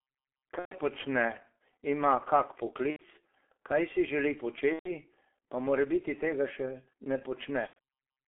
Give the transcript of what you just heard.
počne, ima kak poklic, kaj si želi početi, pa morebiti tega še ne počne?